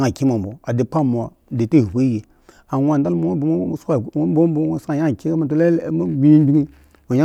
bmo a di kpo mo yang kye mo bmo a di tihubu a lemo wa adalomo lo mi bwo bwo wo sang yang akye lele mgbi